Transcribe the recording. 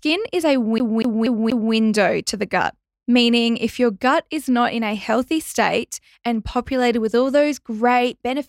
skin is a window to the gut, meaning if your gut is not in a healthy state and populated with all those great